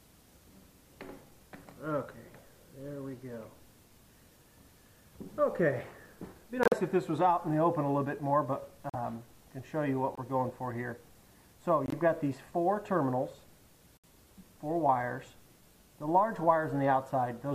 Okay, there we go. Okay, be nice if this was out in the open a little bit more, but um, and show you what we're going for here. So you've got these four terminals, four wires. The large wires on the outside, those